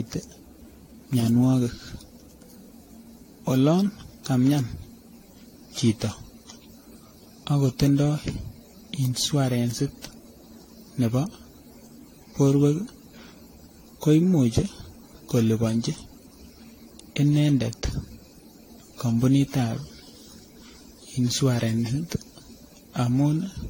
mionwogik olon kamian chito akotindoo insuarensit nebo borwek ih koimuch koliponji inendet kampunit ab insuarensit amun